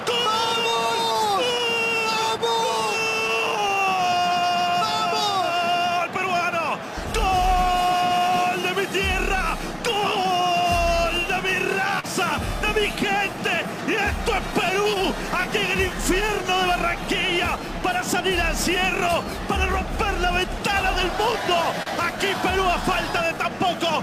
tierra, gol de mi raza, de mi gente aquí en el infierno de Barranquilla, para salir al cierro, para romper la ventana del mundo. Aquí Perú a falta de tampoco.